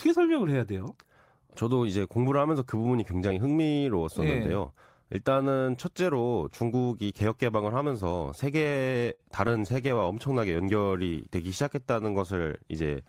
설명을 해야 돼요? 저도 이제 공부를 하면서 그 부분이 굉장히 흥미로웠었는데요. 예. 일단은 첫째로 중국이 개혁 개방을 하면서 세계 다른 세계와 엄청나게 연결이 되기 시작했다는 것을 이제